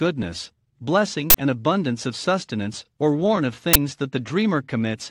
goodness, blessing, and abundance of sustenance, or warn of things that the dreamer commits